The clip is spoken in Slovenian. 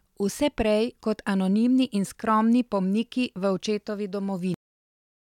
Vse prej kot anonimni in skromni pomniki v očetovi domovini!